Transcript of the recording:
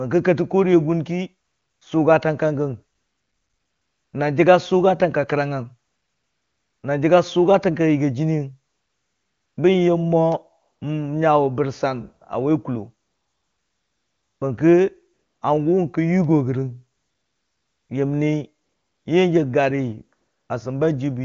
bəngkə kattəkoriya gʊn ki, na sʊgatangkang ka yagii jiinən bən yəm mo ninyang wʊ bərsan a wai kʊllo, bərki hangʊ nikə yʊgo gərəng, yəmni yɨgga a sɨmba fuyʊ bə